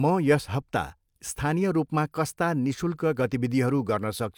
म यस हप्ता स्थानीय रूपमा कस्ता निःशुल्क गतिविधिहरू गर्न सक्छु?